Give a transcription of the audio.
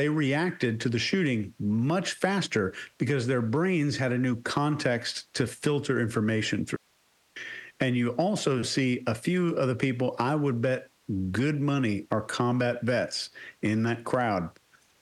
they reacted to the shooting much faster because their brains had a new context to filter information through. And you also see a few of the people I would bet good money are combat vets in that crowd.